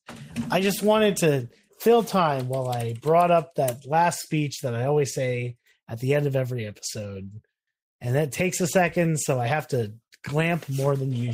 i just wanted to fill time while i brought up that last speech that i always say at the end of every episode. And that takes a second, so I have to glamp more than